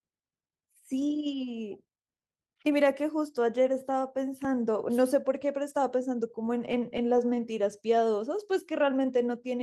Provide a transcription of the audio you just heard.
Sí, Y mira que justo ayer estaba pensando, no sé por qué, pero estaba pensando como en, en, en las mentiras piadosas, pues que realmente no tienen